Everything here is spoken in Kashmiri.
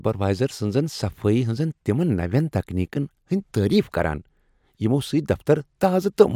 سپروایزر سٕنٛزن صفٲیی ہٕنٛزن تمن نوٮ۪ن تکنیکن ہٕندۍ تعٲریف کران یمو سٕتۍ دفتر تازٕ تہٕ